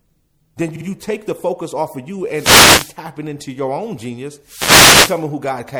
then you take the focus off of you and actually tapping into your own genius and becoming who God